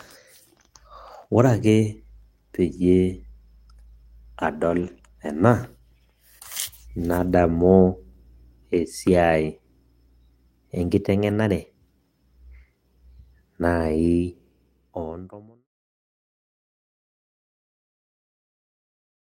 Ore ake peyie adol ena, nadamu esiai enkiteng'enare nai ontomonok, nashomoki